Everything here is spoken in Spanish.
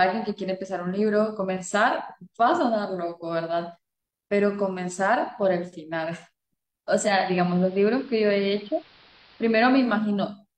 alguien que quiere empezar un libro, comenzar, va a sonar loco, ¿verdad? Pero comenzar por el final. O sea, digamos, los libros que yo he hecho, primero me imagino